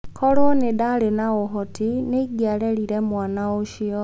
Korũo nĩ ndaarĩ na ũhoti, nĩ ingĩarereire mwana ũcio.